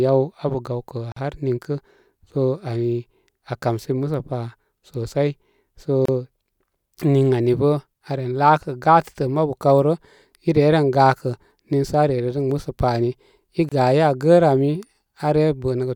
yaw abə gawkə har niŋkə sə ani aa kamsimi musə pa sosai sə niŋ ani bə aa ren laakə gatətə mabukaw rə, i reye ren gakə nii sə aa re renə gə musə pa ani igaye aa gərə ami aa re bənəgə